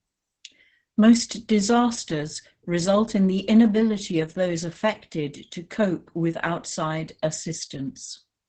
Most disasters result in the inability of those affected to cope with outside assistance.